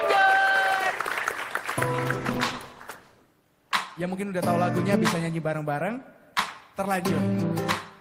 Ya mungkin udah tahu lagunya bisa nyanyi bareng-bareng. terlanjur